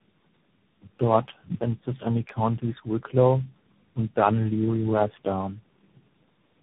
Dort grenzt es an die Countys Wicklow und Dún Laoghaire-Rathdown.